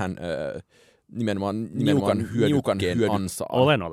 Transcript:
tähän ö, nimenomaan niukan hyödykkeen ansaan? Olen, olen,